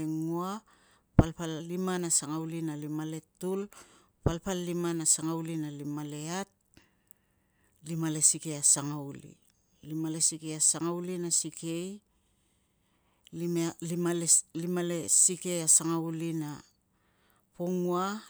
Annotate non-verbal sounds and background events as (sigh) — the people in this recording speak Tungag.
lengua, palpalima na sangauli na lima le tul, palpalima na sangauli na lima le iat, lima le sikei a sangauli. Lima le sikei a sangauli na sikei, lima (hesitation) le sikei a sangauli na pongua,